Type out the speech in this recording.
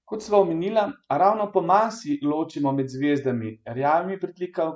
Kot sva omenila, ravno po masi ločimo med zvezdami, rjavimi pritlikavkami